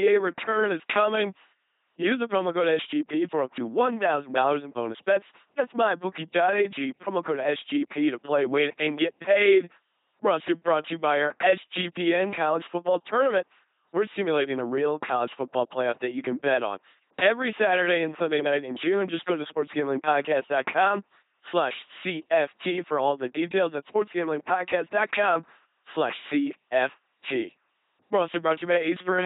return is coming. Use the promo code SGP for up to $1,000 in bonus bets. That's MyBookie.ag, promo code SGP to play, win, and get paid. We're also brought to you by our SGPN College Football Tournament. We're simulating a real college football playoff that you can bet on every Saturday and Sunday night in June. Just go to sportsgamblingpodcast.com slash CFT for all the details at sportsgamblingpodcast.com slash CFT. We're also brought to you by Ace Per